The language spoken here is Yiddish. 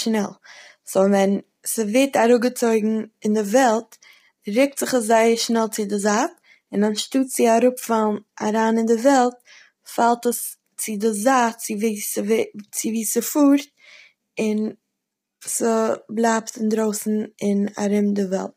שנעל סאו ווען ס'ווערט אראפגעצויגן אין די וועלט רוקט זיך עס זייער שנעל צו די זייט און אנשטאטס צו אראפפאלן אריין אין די וועלט פאלט עס צו די זייט צו ווי ס'ווערט- צו ווי ס'פארט און ס'בלייבט אינדרויסן און ארום די וועלט.